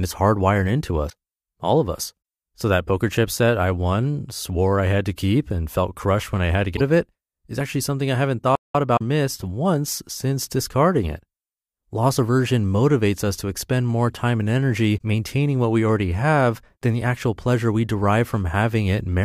it's hardwired into us, all of us. So that poker chip set I won, swore I had to keep, and felt crushed when I had to get of it is actually something I haven't thought about missed once since discarding it. Loss aversion motivates us to expend more time and energy maintaining what we already have than the actual pleasure we derive from having it